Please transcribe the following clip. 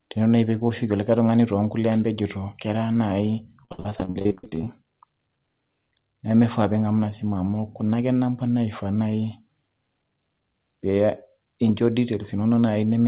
,ore naaji pee kiwoshoki likae tung'ani too kulie amba ajeito kera naaji olaasani le equity, nemifaa pee ing'amu ina simu amu kuna ake namba naifaa naai pee incho details inono naaji